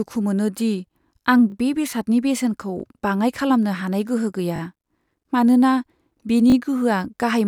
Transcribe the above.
दुखु मोनो दि आं बे बेसादनि बेसेनखौ बाङाइ खालामनो हानाय गोहो गैया, मानोना बेनि गोहोआ गाहाय